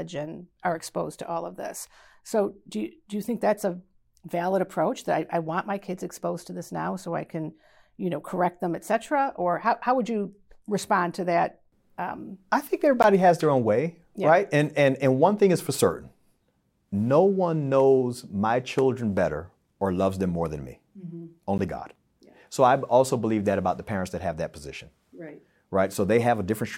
and are exposed to all of this so do you, do you think that's a valid approach that I, I want my kids exposed to this now so i can you know correct them etc or how, how would you respond to that um, I think everybody has their own way, yeah. right? And, and, and one thing is for certain no one knows my children better or loves them more than me, mm-hmm. only God. Yeah. So I also believe that about the parents that have that position. Right. Right. So they have a different